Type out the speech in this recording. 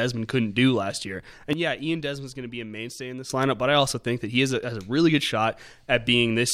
Desmond couldn't do last year. And yeah, Ian Desmond's going to be a mainstay in this lineup, but I also think that he a, has a really good shot at being this